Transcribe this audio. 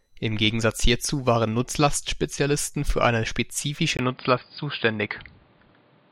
Im Gegensatz hierzu waren Nutzlastspezialisten für eine spezifische Nutzlast zuständig.